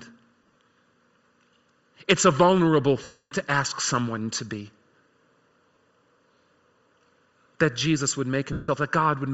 It's a vulnerable to ask someone to be. That Jesus would make himself, that God would